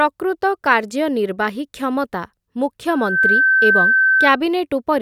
ପ୍ରକୃତ କାର୍ଯ୍ୟନିର୍ବାହୀ କ୍ଷମତା ମୁଖ୍ୟମନ୍ତ୍ରୀ ଏବଂ କ୍ୟାବିନେଟ୍‌ ଉପରେ